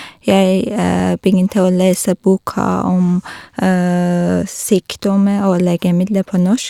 Jeg begynte å lese boka om sykdommer og legemidler på norsk.